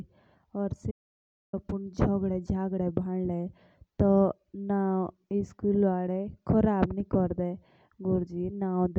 या से पुंडे झोग्दे भांडले तो स्कुल वाले नाम खराब नी कोर्डे नाम